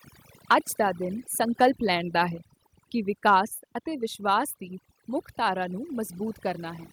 ਅੱਜ ਦਾ ਦਿਨ ਸੰਕਲਪ ਲੈਣ ਦਾ ਹੈ ਕੀ ਵਿਕਾਸ ਅਤੇ ਵਿਸ਼ਵਾਸ ਦੀ ਮੁੱਖਧਾਰਾ ਨੂੰ ਮਜ਼ਬੂਤ ਕਰਨਾ ਹੈ।